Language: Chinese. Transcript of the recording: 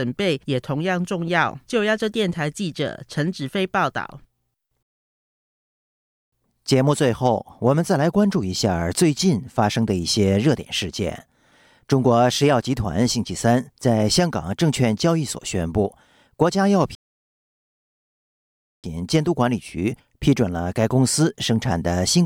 备，也同样重要。就压着电台记者陈子飞报道。节目最后，我们再来关注一下最近发生的一些热点事件。中国食药集团星期三在香港证券交易所宣布，国家药品监督管理局批准了该公司生产的新